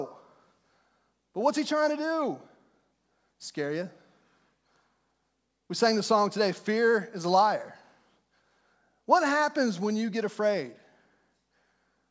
But what's he trying to do? Scare you? We sang the song today Fear is a Liar. What happens when you get afraid?